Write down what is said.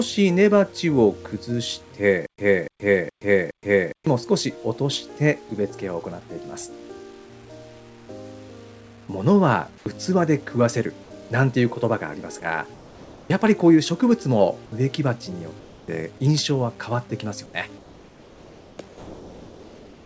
し根鉢を崩して、も少し落として植え付けを行っていきます。物は器で食わせるなんていう言葉がありますが、やっぱりこういう植物も植木鉢によって印象は変わってきますよね。